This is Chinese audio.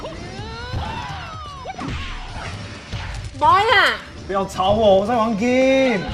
啊！不要吵我，我在玩 game。